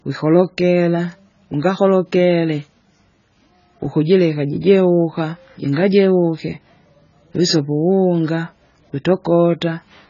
wikolokera, ungakorokele, ukijililika jijeuka jingajeuke wisope uwuunga, witokota,